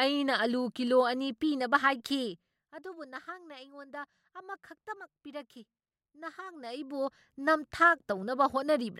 ꯑꯩꯅ ꯑꯂꯨ ꯀꯤꯂꯣ ꯑꯅꯤ ꯄꯤꯅꯕ ꯍꯥꯏꯈꯤ ꯑꯗꯨꯕꯨ ꯅꯍꯥꯛꯅ ꯑꯩꯉꯣꯟꯗ ꯑꯃꯈꯛꯇꯃꯛ ꯄꯤꯔꯛꯈꯤ꯫ ꯅꯍꯥꯛꯅ ꯑꯩꯕꯨ ꯅꯝꯊꯥꯛ ꯇꯧꯅꯕ ꯍꯣꯠꯅꯔꯤꯕ꯭ꯔꯥ?